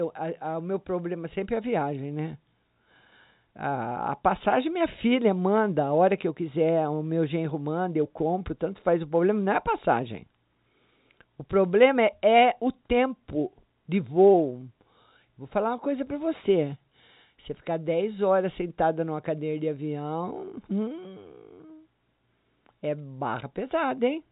eu, a, a, o meu problema sempre é a viagem, né? A, a, passagem minha filha manda a hora que eu quiser, o meu genro manda, eu compro, tanto faz. O problema não é a passagem. O problema é, é o tempo de voo. Vou falar uma coisa para você. Você ficar 10 horas sentada numa cadeira de avião, hum, é barra pesada, hein?